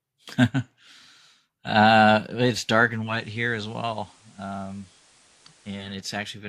uh, it's dark and wet here as well. Um, and it's actually been